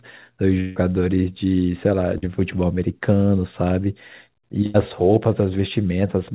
dos jogadores de, sei lá, de futebol americano, sabe? E as roupas, as vestimentas, as